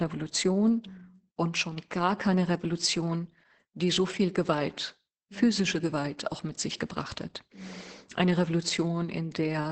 Revolution und schon gar keine Revolution, die so viel Gewalt, physische Gewalt auch mit sich gebracht hat. Eine Revolution, in der